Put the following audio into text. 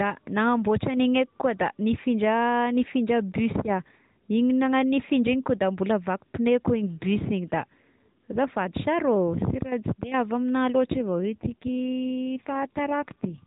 da nanamboatra agniny koa da nifindra nifindra bus iaho, igny anah nifindra igny koa da mbola vaky pneu ko igny bus igny da, azafady sarô sy raha avy amina loatra avao ity ky fahatarako ity.